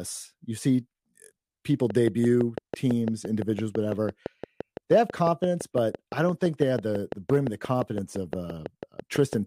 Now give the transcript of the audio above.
you see people debut teams, individuals, whatever. They have confidence, but I don't think they had the the brim the confidence of uh, uh, Tristan